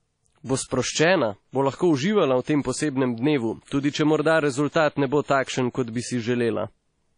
Bo sproščena, bo lahko uživala v tem posebnem dnevu, tudi če morda rezultat ne bo takšen, kot bi si želela?